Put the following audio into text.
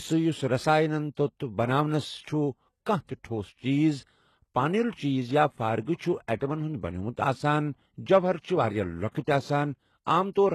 حِصہٕ یُس رساێن تۄتھ بَناوان چھُ کانٛہہ تہِ ٹھوس چیٖز، پٲنیُل چیٖز یا فارغہ چھُ اؠٹمَن ہُنٛد بَنیومُت آسان جوہر چھِ واریاہ لۄکٕٹؠ آسان، عام طور